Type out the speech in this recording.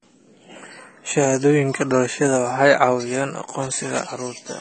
Shahaadooyinka dhalashada waxay caawiyaan aqoonsiga carruurta.